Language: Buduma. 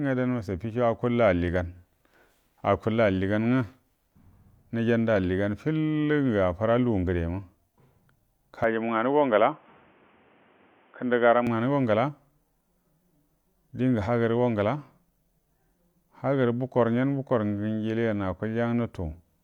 ngwə nduco akuellə alligan, akuəllə lligangwə nəjandu alligan fidlə gə affəra lugu ngəde ma kajəmu nganə go ngəla kəndagaram nganu ngəla ndəngu həgərə go ngəla, hugərə bukor gyen bukor njiliyen akuəlja ngə nutu